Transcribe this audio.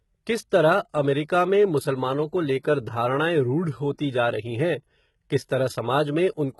किस तरह, अमेरिका में मुसलमानों को लेकर धारणाएँ, रुढ़ होती जा रही हैं, किस तरह समाज में, उनको